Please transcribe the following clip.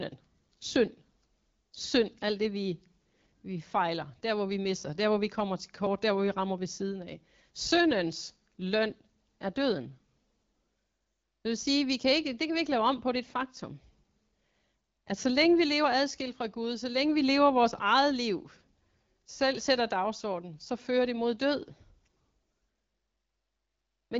synd, synd, alt det vi, vi fejler, der hvor vi misser, der hvor vi kommer til kort, der hvor vi rammer ved siden af. Syndens løn er døden. Det vil sige, vi kan ikke, det kan vi ikke lave om på, det er et faktum at så længe vi lever adskilt fra Gud, så længe vi lever vores eget liv, selv sætter dagsordenen, så fører det mod død. Men